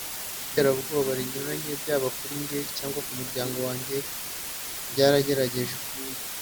iterabwoba rinyuranye byaba kuri njye cyangwa ku muryango wanjye ryarageragejwe